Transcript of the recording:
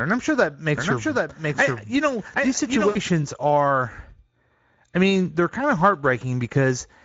and I'm sure that makes her. I you know these situations are, I mean they're kind of heartbreaking because